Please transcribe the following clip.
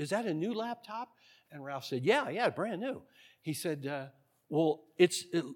Is that a new laptop? And Ralph said, Yeah, yeah, brand new. He said, uh, Well, it's, it,